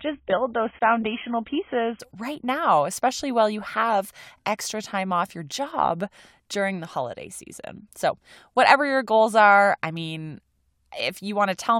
just build those foundational pieces right now, especially while you have extra time off your job during the holiday season. So, whatever your goals are, I mean, if you want to tell